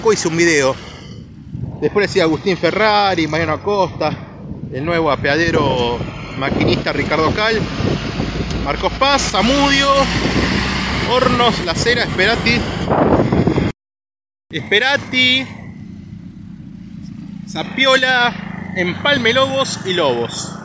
hice un video. Después decía Agustín Ferrari, Mariano Acosta, el nuevo apeadero maquinista Ricardo Cal Marcos Paz, Zamudio, Hornos, La Cera, Esperati. Esperati, Zapiola, Empalme Lobos y Lobos.